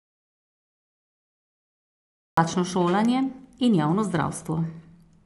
brezplačno šolanje in javno zdravstvo?